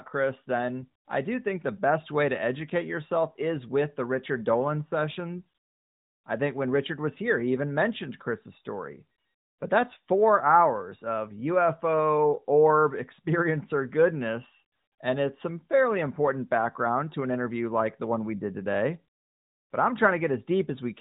Chris, then I do think the best way to educate yourself is with the Richard Dolan sessions. I think when Richard was here, he even mentioned Chris's story. But that's four hours of UFO, orb, experiencer goodness, and it's some fairly important background to an interview like the one we did today. But I'm trying to get as deep as we